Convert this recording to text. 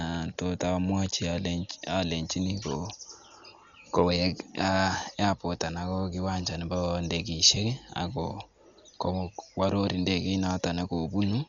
anan ko tot amwochi alenjini kowek airport anan ko kiwanja nebo ndegeisiek ak kworor ndegeit notok nekobunu